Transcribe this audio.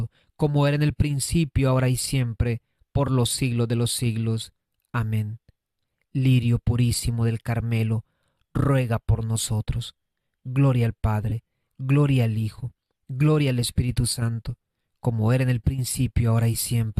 como era en el principio, ahora y siempre, por los siglos de los siglos. Amén lirio purísimo del Carmelo, ruega por nosotros. Gloria al Padre, gloria al Hijo, gloria al Espíritu Santo, como era en el principio, ahora y siempre,